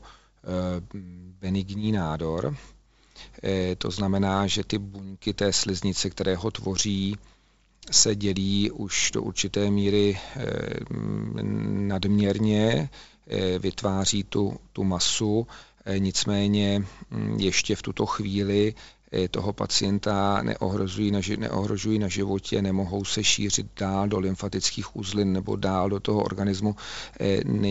e, benigní nádor. E, to znamená, že ty buňky té sliznice, které ho tvoří, se dělí už do určité míry eh, nadměrně, eh, vytváří tu, tu masu, eh, nicméně hm, ještě v tuto chvíli toho pacienta neohrozují na, neohrožují na životě, nemohou se šířit dál do lymfatických uzlin nebo dál do toho organismu. Ne,